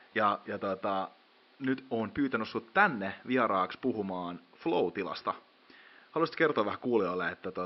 Ja, ja tota, nyt on pyytänyt sinut tänne vieraaksi puhumaan flow-tilasta. Haluaisit kertoa vähän kuulijoille, että